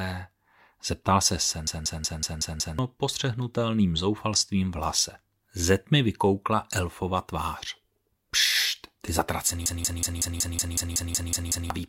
zeptal se se postřehnutelným zoufalstvím v hlase. Ze tmy vykoukla elfova tvář. Ty zatracený